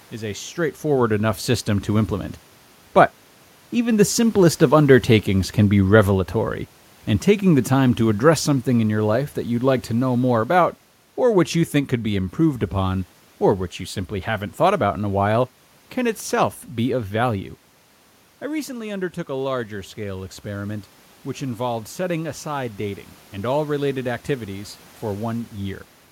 is a straightforward enough system to implement. But even the simplest of undertakings can be revelatory, and taking the time to address something in your life that you'd like to know more about, or which you think could be improved upon, or which you simply haven't thought about in a while, can itself be of value I recently undertook a larger scale experiment, which involved setting aside dating and all related activities for one year.